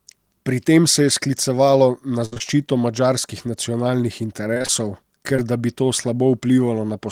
Pri tem se je sklicevalo na zaščito madžarskih nacionalnih interesov, ker da bi to slabo vplivalo na